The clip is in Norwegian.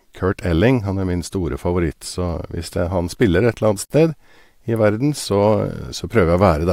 Kurt Elling, han er min store favoritt, så hvis de han spiller et eller annet sted i verden, så så prøver jeg å være